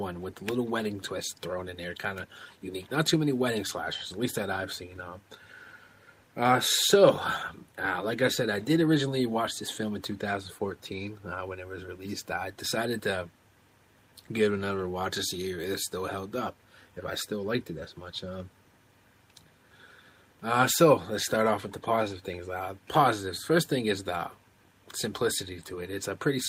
one with little wedding twists thrown in there. Kind of unique. Not too many wedding slashers, at least that I've seen. Um, uh, so, uh, like I said, I did originally watch this film in 2014 uh, when it was released. I decided to give it another watch to see if it's still held up if I still liked it as much. Um, uh, so let's start off with the positive things. Uh, positives. First thing is the simplicity to it. It's a pretty